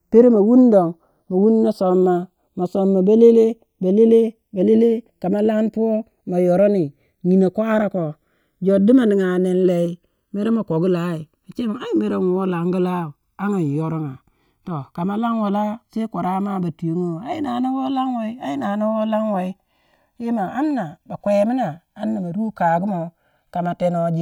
pero ma wuni don ma wunno somma, ma somma ballele balele belele. Ka ma lan poh ma yoroni nyinou kwara koh jor du ma ninga nem lei mere ma kogu lau ma che min ai in woh langu lau angi in yoronga, toh kama lanwe lah se kwarama ba twiyongo ai nana woh lanwe se ma amna ba kwemina amna ma ru kogu moh ka ma tenoh